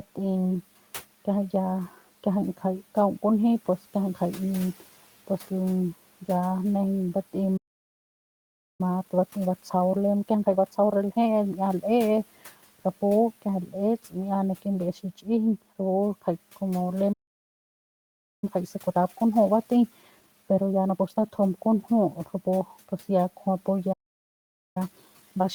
bat'ey kiajay ya kiajay ngajay kaung kunji pus kiajay ngajay pus nejeiñ bat'ey mat bat'ey batsajau lem kiajay ngajay batsajau re lje'e mi'ia l'e rapu mi'ia l'ets mi'ia ne kimbie xichijiñ rapu lem kjay como kjay se kutap kunju bat'ey lem ngajay se kutap kunju bat'ey pero ya se statujum kunju rapu pus ya kujupu ya